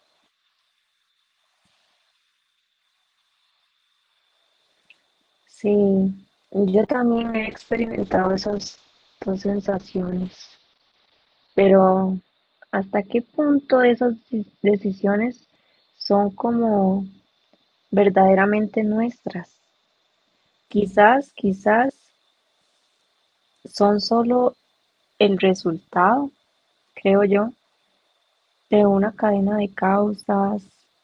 Sí, yo también he experimentado esas dos sensaciones, pero ¿hasta qué punto esas deci- decisiones son como verdaderamente nuestras? Quizás, quizás son solo el resultado, creo yo, de una cadena de causas